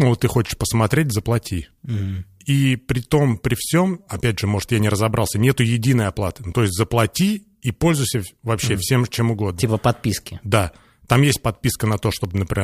ты хочешь посмотреть, заплати. Mm-hmm. И при том, при всем, опять же, может, я не разобрался, нету единой оплаты. Ну, то есть заплати и пользуйся вообще mm. всем, чем угодно. Типа подписки. Да. Там есть подписка на то, чтобы, например,